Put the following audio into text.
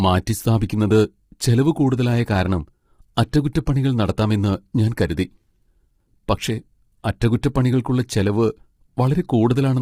മാറ്റിസ്ഥാപിക്കുന്നത് ചിലവു കൂടുതലായ കാരണം അറ്റകുറ്റപ്പണികൾ നടത്താമെന്ന് ഞാൻ കരുതി, പക്ഷേ അറ്റകുറ്റപ്പണികൾക്കുള്ള ചെലവ് വളരെ കൂടുതലാണെന്ന്